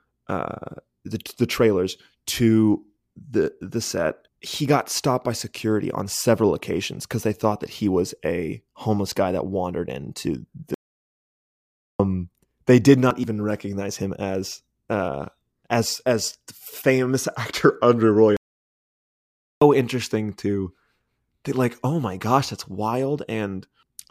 uh, the the trailers to the the set he got stopped by security on several occasions because they thought that he was a homeless guy that wandered into the um, they did not even recognize him as uh, as as famous actor Andre Royo, so interesting to like oh my gosh that's wild and